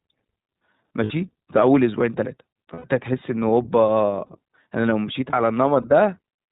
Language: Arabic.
ماشي في اول اسبوعين ثلاثه فانت تحس انه اوبا انا لو مشيت على النمط ده